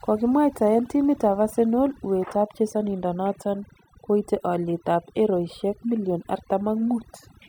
Kogimwataen timit ab Arsenal uet ab chesonidonoton goite olyet ab eroisiek miliom artam ak muut.